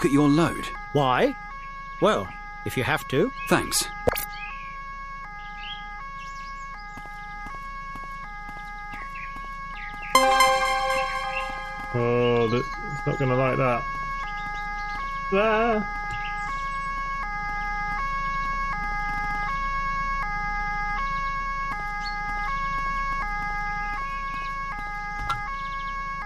at your load? Why? Well, if you have to. Thanks. Oh, it's not going to like that. Oh,